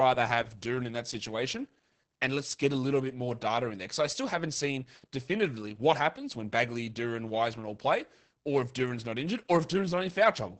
rather have Duren in that situation and let's get a little bit more data in there. Because I still haven't seen definitively what happens when Bagley, Duren, Wiseman all play, or if Duren's not injured, or if Duren's not in foul trouble.